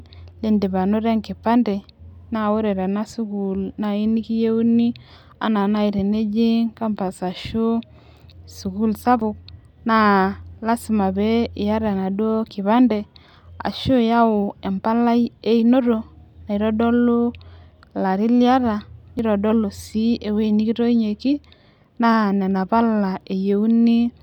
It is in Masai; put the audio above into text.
kidim anoto enkipande. naa ore tena sukuul naaji nikiyieuni. Anaa naaji teneji campus ashu sukuul sapuk. naa lasima peyie iyata enaduoo kipande, ashu iyau empalai einoto naitodolu ilarin liyata nitodolu sii ewueji nikitoinyieki, naa Nena pala eyieni